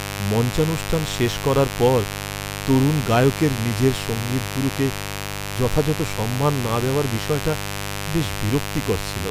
মঞ্চানুষ্ঠান শেষ করার পর তরুণ গায়কের নিজের সঙ্গীত গুরুকে যথাযথ সম্মান না দেওয়ার বিষয়টা বেশ বিরক্তিকর ছিল।